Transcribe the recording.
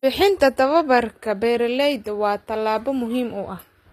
Bixinta tababarka beeralayda waa tallaabo muhiim ah.